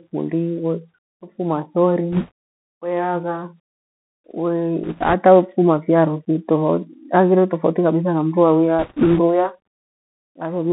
ufundi wa fuma thori weagha we hata we fuma fyaru, fi tofauti aghire tofauti kabitha na mru uya athomiewe